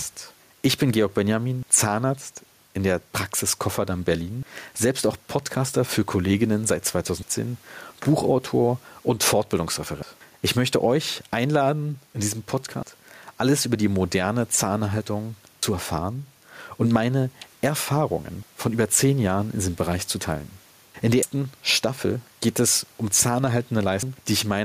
Ich bin Georg Benjamin, Zahnarzt in der Praxis Kofferdam Berlin, selbst auch Podcaster für Kolleginnen seit 2016, Buchautor und Fortbildungsreferent. Ich möchte euch einladen, in diesem Podcast alles über die moderne Zahnerhaltung zu erfahren und meine Erfahrungen von über zehn Jahren in diesem Bereich zu teilen. In der ersten Staffel geht es um zahnerhaltende Leistungen, die ich meiner